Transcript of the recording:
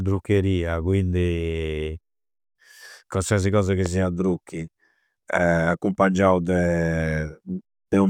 druccheria quindi qualsiasi cosa ca sia drucchi accumpangiau de un